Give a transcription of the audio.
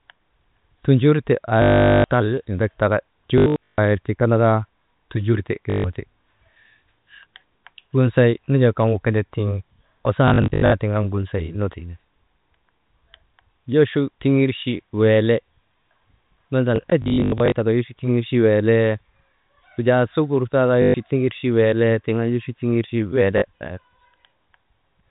Tunjur te aa tal nindak taka njuru aa ir tik andaka, tunjurte irgu ti, gunsay nu jaa kaŋgu kindek siŋen kusaanan tindaa tiŋ an gunsay nu ti, yochi tiŋirchi weele nadal enjii nokoy tika yochi tiŋgirchi weelee, wujaa sugur taa kaa yochu tiŋgirchi weelee, tiŋ an yochi tiŋgirchi weele wirnu